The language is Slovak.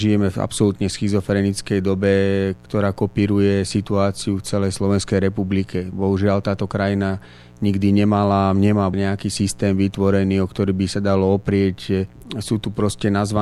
žijeme v absolútne schizofrenickej dobe, ktorá kopíruje situáciu v celej Slovenskej republike. Bohužiaľ táto krajina nikdy nemala, nemá nejaký systém vytvorený, o ktorý by sa dalo oprieť. Sú tu proste nazvané